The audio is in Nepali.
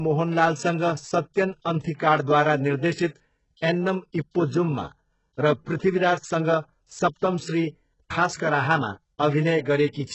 मोहनलालसँग सत्यन अन्थिकाडद्वारा निर्देशित एन्नम् इप्पोजुममा र पृथ्वीराजसँग सप्तमश्री थास्कराहामा अभिनय गरेकी